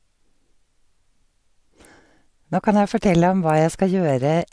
Nå kan jeg fortelle om hva jeg skal gjøre